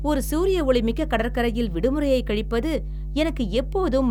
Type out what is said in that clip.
ஒரு சூரியஒளிமிக்க கடற்கரையில் விடுமுறையைக் கழிப்பது எனக்கு எப்போதும்